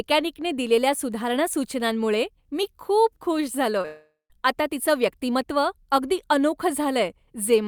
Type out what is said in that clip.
मेकॅनिकने दिलेल्या सुधारणा सूचनांमुळे मी खूप खुश झालोय. आता तिचं व्यक्तिमत्व अगदी अनोखं झालंय जे